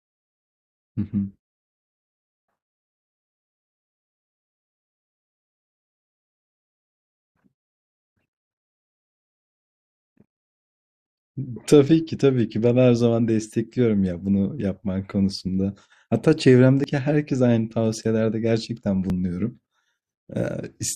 hı hı. Tabii ki tabii ki ben her zaman destekliyorum ya bunu yapman konusunda. Hatta çevremdeki herkes aynı tavsiyelerde gerçekten bulunuyorum. Eee,